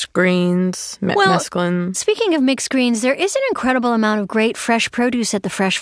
greens, me- well, mesclun. Speaking of mixed greens, there is an incredible amount of great fresh produce at the Fresh